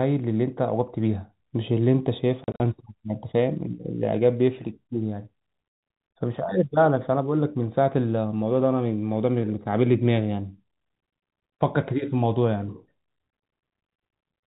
للي انت اعجبت بيها مش اللي انت شايفها الانسب يعني انت فاهم الاعجاب بيفرق كتير يعني فمش عارف فعلا فانا بقول لك من ساعه الموضوع ده انا من الموضوع من اللي كان عامل لي دماغي يعني فكر كتير في الموضوع يعني